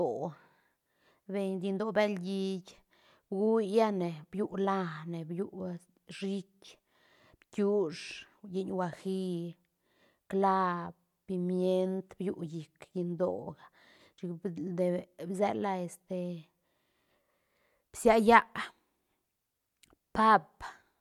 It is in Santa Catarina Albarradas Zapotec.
be- llindó bel hiit bgu llane viu lane viu shiiht, bkiush lliñ huaji, claab, pimient, viu llic llindóga bsisela este bsia yä, paap